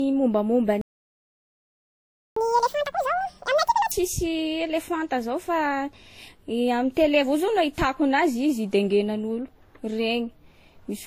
mombamomba ny elefanta koa zao, aminay tiky aloha tsisy elefanta zao fa i- am'télé avao zao no ahitako anazy, izy idengenan’olo regny. Misy